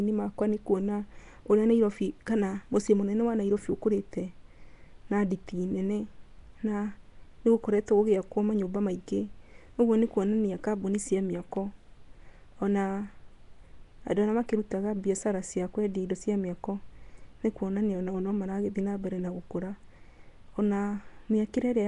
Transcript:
makwa, nĩ kuona ũrĩa Nairobi kana mũciĩ mũnene wa Nairobi ũkũrĩte na nditi nene na nĩ gũkoretwo gũgiakwo manyũmba maingĩ. Ũguo nĩ kuonania kambuni cia mĩako ona andũ arĩa makĩrutaga mbiacara cia kwendia indo cia mĩako, nĩ kuonania onao nĩ marathiĩ na mbere na gũkũra. O na mĩakire ĩrĩa